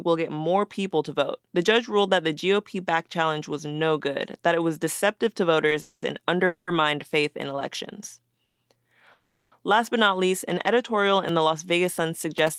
will get more people to vote. The judge ruled that the GOP backed challenge was no good, that it was deceptive to voters and undermined faith in elections. Last but not least, an editorial in the Las Vegas Sun suggests that Florida's Don't Say